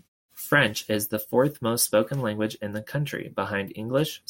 French is the fourth most-spoken language in the country, behind English,